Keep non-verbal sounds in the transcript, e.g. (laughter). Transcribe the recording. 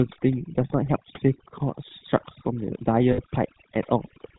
harvesting does not help to save (unintelligible) sharks from their dire plight at all